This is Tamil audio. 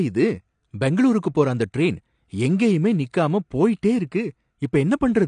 இது! பெங்களூருக்கு போற அந்த டிரெயின் எங்கேயுமே நிக்காம போயிட்டே இருக்கு, இப்ப என்ன பண்றது?